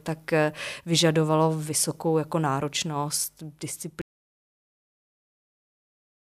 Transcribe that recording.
tak vyžadovalo vysokou jako náročnost, disciplínu,